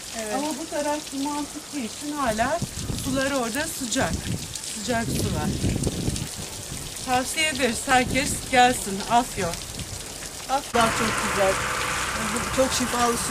evet. ama bu taraf mantıklı için hala suları orada sıcak. Sıcak sular. Tavsiye ederiz herkes gelsin Afyon. Afyon çok güzel. Çok şifalı